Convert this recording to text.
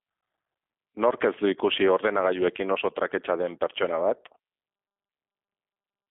Nork ez du ikusi ordenagailuekin oso traketsa den pertsona bat?